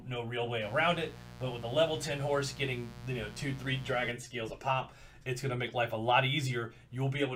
no real way around it. But with a level 10 horse getting, you know, two, three dragon scales a pop, it's going to make life a lot easier. You'll be able